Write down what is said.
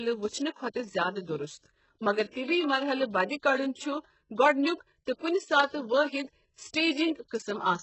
وٕچھنہٕ کھۄتہٕ زِیٛادٕ دُرُست، مگر طبی مرحلہٕ بدِ كڈٗن چُھ گۄڈٕنیک تہٕ کُنہِ ساتہٕ وٲحِد سٹیجنگ قٕسم